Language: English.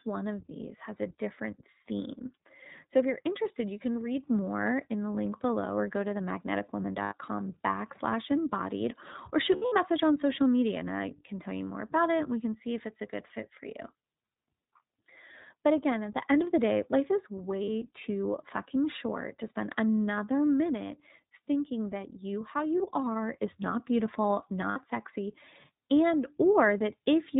one of these has a different theme. So if you're interested, you can read more in the link below or go to themagneticwoman.com backslash embodied or shoot me a message on social media and I can tell you more about it. And we can see if it's a good fit for you. But again, at the end of the day, life is way too fucking short to spend another minute thinking that you how you are is not beautiful, not sexy, and or that if